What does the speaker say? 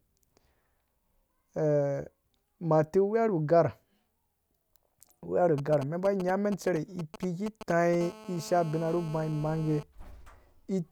mateu weya ru gar weyaru gar me ba nyamen cere ikpii ki taiyi isha bina nu ba mangee